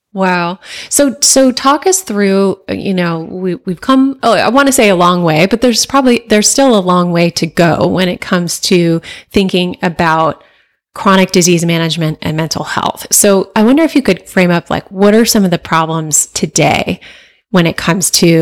Wow. So so talk us through, you know, we we've come oh, I want to say a long way, but there's probably there's still a long way to go when it comes to thinking about chronic disease management and mental health. So I wonder if you could frame up like what are some of the problems today when it comes to